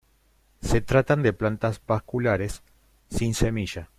Se tratan de plantas vasculares, sin semilla,